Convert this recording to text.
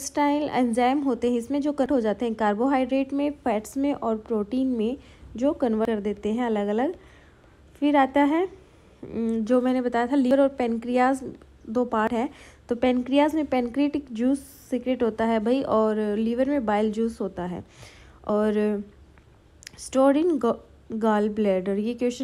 intestinal uh, enzyme होते हैं इसमें जो कन्वर्ट हो जाते हैं कार्बोहाइड्रेट में फैट्स में और प्रोटीन में जो कन्वर्ट कर देते हैं अलग अलग फिर आता है mm, जो मैंने बताया था लीवर और पेनक्रियाज दो पार्ट है तो पेनक्रियाज में पेनक्रेटिक जूस सिक्रेट होता है भाई और लीवर में बाइल जूस होता है और स्टोर इन गाल ब्लैडर ये क्वेश्चन